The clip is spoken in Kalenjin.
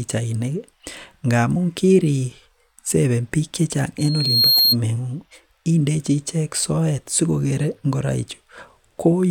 bichainik ih , ingamuun kiriseven bik chechang en olimbo simet ng'ung ih, inami indechi ichek soet sikokere ingoraik chu